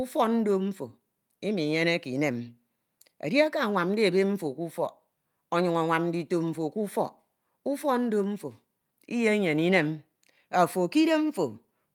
ufọk ndo mfo iminyene inem. Edieke anwamde ebe mfo k’ufọk. onyuñ anwam ndito mfo ke ufok. ufok ndo nyeyene inem. ofo ke idem mfo